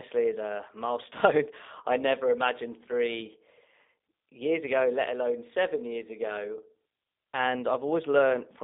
honestly is a milestone. I never imagined three years ago, let alone seven years ago. And I've always learned from